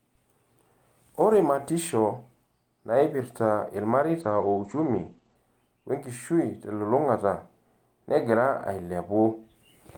Ore matisho naipirta ilmareita o uchumi o enkishui telulungata negira ailepu.